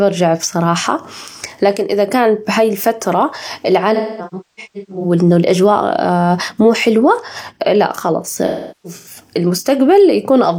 برجع بصراحة، لكن إذا كان بهاي الفترة العالم مو حلو، وإنه الأجواء مو حلوة، لا خلاص بشوف المستجبل يكون